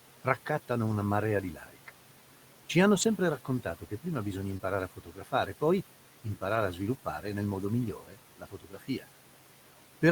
raccattano una marea di like. Ci hanno sempre raccontato che prima bisogna imparare a fotografare, poi imparare a sviluppare nel modo migliore la fotografia. Per